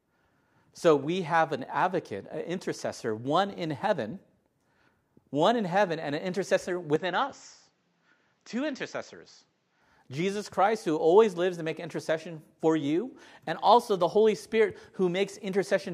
So we have an advocate, an intercessor, one in heaven, one in heaven, and an intercessor within us. Two intercessors Jesus Christ, who always lives to make intercession for you, and also the Holy Spirit, who makes intercession